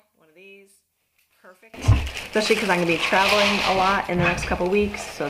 one of these, perfect. Especially because I'm gonna be traveling a lot in the next couple weeks, so